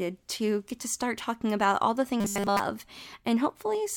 to get to start talking about all the things I love. And hopefully, some